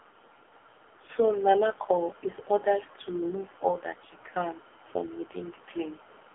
So, Nanako is ordered to remove all that she can from within the plane.